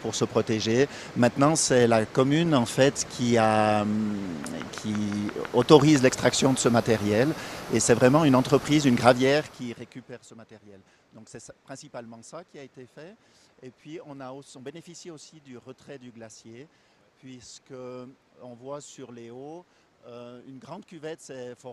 pour se protéger. Maintenant, c'est la commune, en fait, hum, qui, autorise l'extraction de ce matériel. Et c'est vraiment une entreprise, une gravière, qui récupère ce matériel. Donc, c'est principalement ça qui a été fait. Et puis, on, a aussi, on bénéficie aussi du retrait du glacier, puisque on voit sur les hauts, euh, une grande cuvette s'est